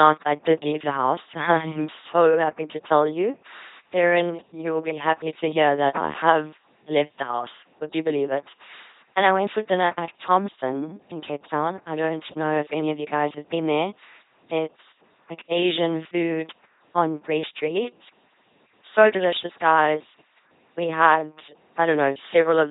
not, I did leave the house. I am so happy to tell you. Aaron, you will be happy to hear that I have left the house. Would you believe it? And I went for dinner at Thompson in Cape Town. I don't know if any of you guys have been there. It's like Asian food on Bree Street. So delicious, guys. We had, I don't know, several of